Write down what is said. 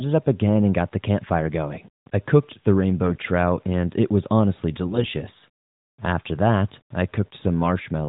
it up again and got the campfire going. I cooked the rainbow trout and it was honestly delicious. After that, I cooked some marshmallows,